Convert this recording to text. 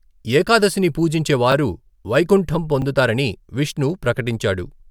ఏకాదశిని పూజించే వారు వైకుంఠం పొందుతారని విష్ణు ప్రకటించాడు.